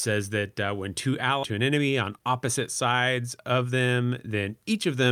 says that uh, when two allies to an enemy on opposite sides of them, then each of them